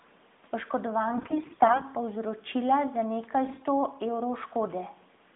Oškodovanki sta povzročila za nekaj sto evrov škode.